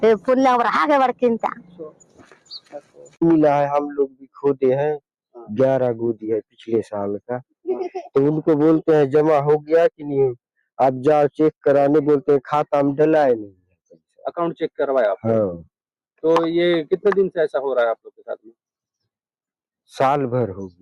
आगे मिला है हम लोग भी खोदे हैं हाँ। ग्यारह गोदी है पिछले साल का तो उनको बोलते हैं जमा हो गया कि नहीं आप जाओ चेक कराने बोलते हैं खाता हम डलाए नहीं है अकाउंट चेक करवाया हाँ तो ये कितने दिन से ऐसा हो रहा है आप लोग के साथ में साल भर हो गया